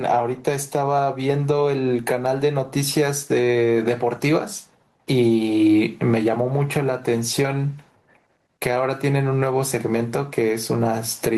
Ahorita estaba viendo el canal de noticias de deportivas y me llamó mucho la atención que ahora tienen un nuevo segmento que es unas